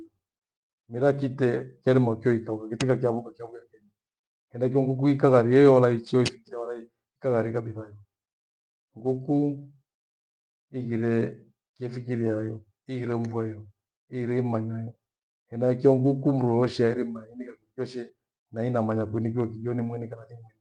iho. Mera kite kerima kio ikawa kitika kiwo kiwa ukakirughuria charyia kenyi hanaiche ngunku ikaghirieyo nguku nigwire chafikiriayo ighure mrewe yo ighire imanyanyo. Henaichio nguku mndo wowoshwe herimmanya inikiwe kijoshe na inemmanya eninga kijo mweni kana si mweniwe.